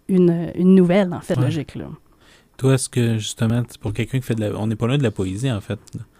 une, une nouvelle, en fait, logique-là est-ce que justement, pour quelqu'un qui fait de la. On n'est pas loin de la poésie, en fait.